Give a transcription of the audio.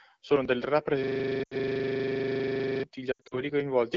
sono delle rappresentazioni tutti gli attori coinvolti